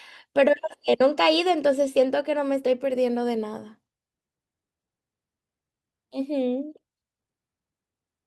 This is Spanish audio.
pero los que nunca he ido, entonces siento que no me estoy perdiendo de nada. Ujú.